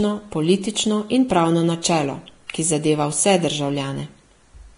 politično in pravno načelo, ki zadeva vse državljane.